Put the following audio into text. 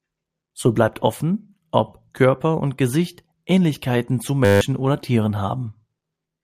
So bleibt offen, ob Körper und Gesicht Ähnlichkeiten zu Menschen oder Tieren haben.